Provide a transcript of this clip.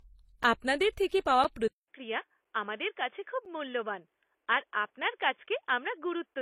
আপনাদের থেকে পাওয়া প্রতিক্রিয়া আমাদের কাছে খুব মূল্যবান আর আপনার কাজকে আমরা গুরুত্ব